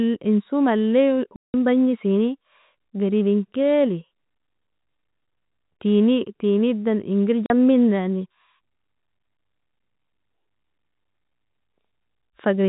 in swo mali oeinbajniseni garibinkeli tinidan ingri jaminani fagrin